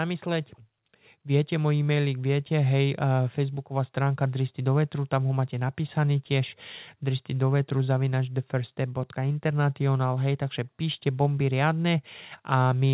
zamyslieť, viete môj e-mailik, viete, hej, uh, facebooková stránka Dristy do vetru, tam ho máte napísaný tiež, Dristy do vetru zavinač thefirststep.international, hej, takže píšte bomby riadne a my